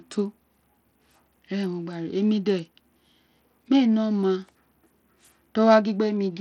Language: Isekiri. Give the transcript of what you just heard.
to ira eren o wen won gba re emi dé mí éè ni oma tí o wa gin gbe mí